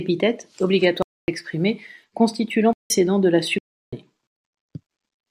épithète, obligatoirement exprimée, constitue l’antécédent de la subordonnée.